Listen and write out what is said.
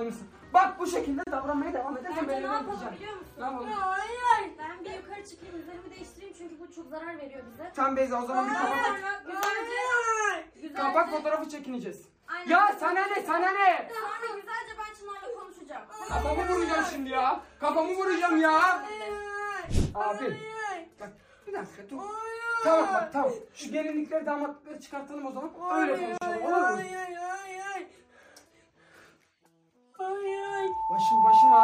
davranırsın. Bak bu şekilde davranmaya devam edersen Bence ben ne evden yapalım biliyor musun? Ne yapalım? Ben bir yukarı çıkayım üzerimi değiştireyim çünkü bu çok zarar veriyor bize. Sen Beyza o zaman bir kapat. Hayır. Bak güzelce. Kapak fotoğrafı çekineceğiz. Ya sana ne sana ne? Tamam güzelce ben Çınar'la konuşacağım. Kafamı vuracağım şimdi ya. Kafamı vuracağım ya. Abi. Bir dakika dur. Hayır. Tamam bak tamam. Şu gelinlikleri damatlıkları çıkartalım o zaman. Hayır, Öyle konuşalım olur mu? Ay ay ay ay. Ay ay. Başım başım ağrı